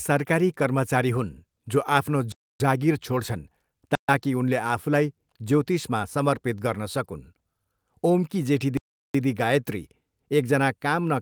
सरकारी कर्मचारी हुन् जो आफ्नो जागिर छोड्छन् ताकि उनले आफूलाई ज्योतिषमा समर्पित गर्न सकून्, ओमकी जेठी दिदी गायत्री एकजना काम न